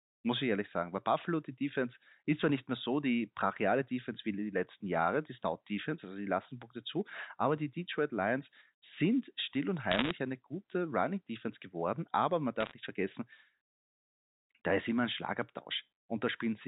muss ich ehrlich sagen, weil Buffalo, die Defense, ist zwar nicht mehr so die brachiale Defense wie die letzten Jahre, die Stout Defense, also die lassen Punkte zu, aber die Detroit Lions sind still und heimlich eine gute Running Defense geworden, aber man darf nicht vergessen, da ist immer ein Schlagabtausch. Und da spielen sie